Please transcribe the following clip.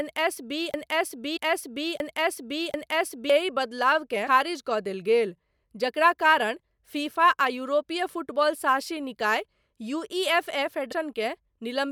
NSBIHK एहि बदलावकेँ खारिज कऽ देल गेल, जकरा कारण फीफा आ यूरोपीय फुटबॉल शासी निकाय यूईएफए फेडरेशनकेँ निलम्बित